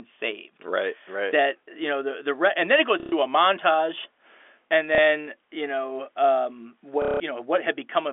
saved. Right, right. That you know the the re- and then it goes into a montage, and then you know um, what you know what had become of